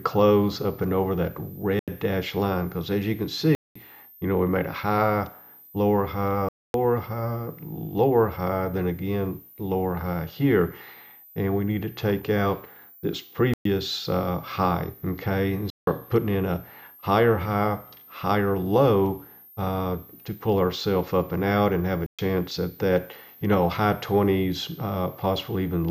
close up and over that red dash line because as you can see, you know, we made a high, lower high, lower high, lower high, then again, lower high here. And we need to take out this previous uh, high, okay, and start putting in a, higher high, higher low uh, to pull ourselves up and out and have a chance at that, you know, high 20s, uh, possibly even